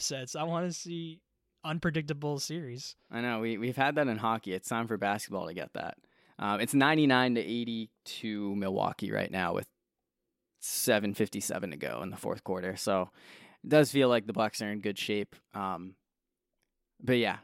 upsets. I want to see unpredictable series. I know we we've had that in hockey. It's time for basketball to get that. Um, it's ninety nine to eighty two Milwaukee right now with seven fifty seven to go in the fourth quarter. So it does feel like the Bucks are in good shape. Um, but yeah,